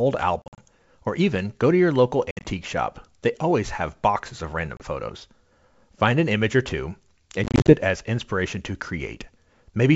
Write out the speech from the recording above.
old album, or even go to your local antique shop. They always have boxes of random photos. Find an image or two and use it as inspiration to create. Maybe